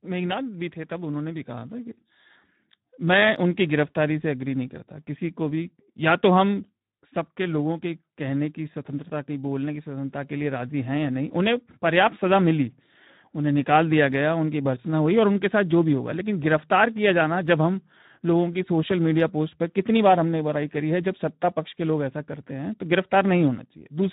मेघनाथ भी थे तब उन्होंने भी कहा था कि मैं उनकी गिरफ्तारी से अग्री नहीं करता किसी को भी या तो हम सबके लोगों के कहने की स्वतंत्रता की बोलने की स्वतंत्रता के लिए राज़ी हैं या नहीं उन्हें पर्याप्त सज़ा मिली उन्हें निकाल दिया गया उनकी भर्सना हुई और उनके साथ जो भी होगा लेकिन गिरफ्तार किया जाना जब हम लोगों की सोशल मीडिया पोस्ट पर कितनी बार हमने बड़ाई करी है जब सत्ता पक्ष के लोग ऐसा करते हैं तो गिरफ्तार नहीं होना चाहिए